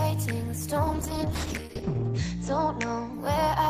Storms in here, don't know where I